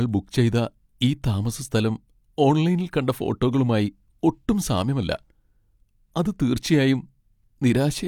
book ചെയ്ത ഈ താമസസ്ഥലം ഓൺലൈനിൽ കണ്ട ഫോട്ടോകളുമായി ഒട്ടും സാമ്യമല്ല, അത് തീർച്ചയായും